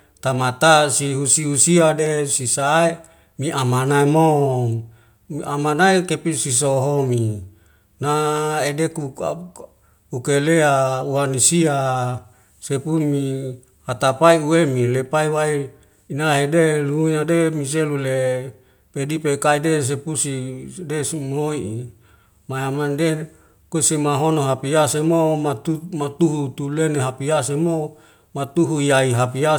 Tamata sihu sihu husia de sisa e mi ana mo mi au mana nae kepi sisohomi na edeku kabka ukaelea wanisia sepumi hatapae uweimi lepai wai inae de lunya de miselule pedi pekai de sepusing desi inmoi'i mana manden kuse mahono hapeyase mo matut matu tulena hapeyase mo matuhu yaiy hapiase